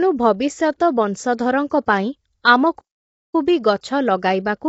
ଭବିଷ୍ୟତ ବଂଶଧରଙ୍କ ପାଇଁ, ଆମକୁ ବି ଗଛ ଲଗାଇବାକୁ